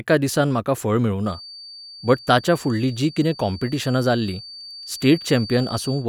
एका दिसान म्हाका फळ मेळुना, बट ताच्या फुडलीं जी कितें कॉंपिटिशनां जाल्लीं, स्टेट चँपियन आसूं वो